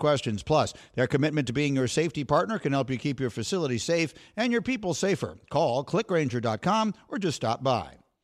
questions. Plus, their commitment to being your safety partner can help you keep your facility safe and your people safer. Call clickgrainger.com or just stop by.